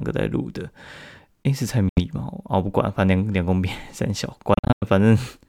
个在录的。诶，是蔡明妮吗？哦，不管，反正梁梁斌 三小，管他的，反正